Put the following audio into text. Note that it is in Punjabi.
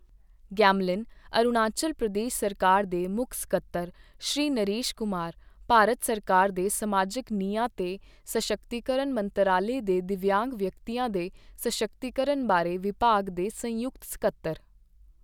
ਗੈਮਲਿਨ, ਅਰੁਣਾਚਲ ਪ੍ਰਦੇਸ਼ ਸਰਕਾਰ ਦੇ ਮੁੱਖ ਸਕੱਤਰ ਸ਼੍ਰੀ ਨਰੇਸ਼ ਕੁਮਾਰ, ਭਾਰਤ ਸਰਕਾਰ ਦੇ ਸਮਾਜਿਕ ਨਿਆਂ ਤੇ ਸਸ਼ੱਕਤੀਕਰਣ ਮੰਤਰਾਲੇ ਦੇ ਦਿਵਯਾਂਗ ਵਿਅਕਤੀਆਂ ਦੇ ਸਸ਼ੱਕਤੀਕਰਣ ਬਾਰੇ ਵਿਭਾਗ ਦੇ ਸੰਯੁਕਤ ਸਕੱਤਰ।